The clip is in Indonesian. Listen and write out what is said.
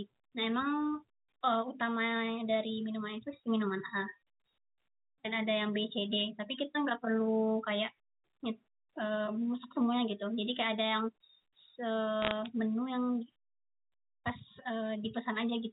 Nah, emang, eee, utama dari minuman itu si minuman A dan ada yang B, C, D, tapi kita nggak perlu kayak nyet eh, masak semuanya gitu. Jadi kayak ada yang menu yang, eee, dipesan aja gitu